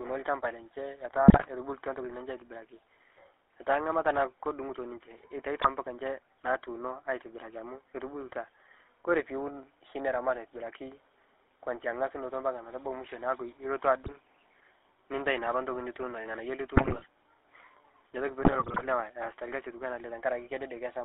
olchamba lenje etaa etubulutua intokitin enye aitobiraki. Etaa ngamata edungito ninje embuka enje naatuuno aitobiraki amu etubulutua. Ore piiun oshi niramat aitibiraki tonjiangasunoto ometabaiki mwisho nilotu adunku, nintayu naapa ntoki niituuno ilnganayio nitunua. Inatoki naapidol kulo lewa easita olkasi kedede kesham